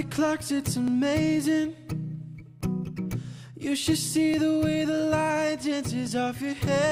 clocks, it's amazing. You should see the way the light dances off your hair.